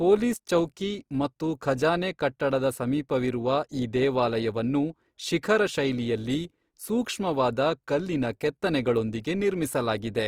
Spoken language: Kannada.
ಪೊಲೀಸ್ ಚೌಕಿ ಮತ್ತು ಖಜಾನೆ ಕಟ್ಟಡದ ಸಮೀಪವಿರುವ ಈ ದೇವಾಲಯವನ್ನು ಶಿಖರ ಶೈಲಿಯಲ್ಲಿ, ಸೂಕ್ಷ್ಮವಾದ ಕಲ್ಲಿನ ಕೆತ್ತನೆಗಳೊಂದಿಗೆ ನಿರ್ಮಿಸಲಾಗಿದೆ.